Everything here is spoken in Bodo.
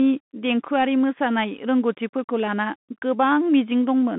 देंखोआरि मोसानाय रोंग'थिफोरखौ लाना गोबां मिजिं दंमोन।